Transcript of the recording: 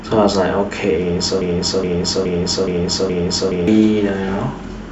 so I was like okay so movie uh you know